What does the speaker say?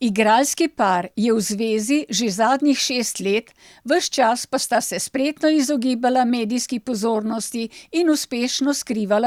Igralski par je v zvezi že zadnjih šest let, ves čas pa sta se spretno izogibala medijski pozornosti in uspešno skrivala